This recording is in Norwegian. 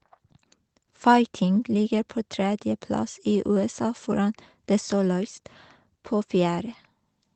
"Fighting" ligger på tredjeplass i USA, foran "The Soloist" på fjerde.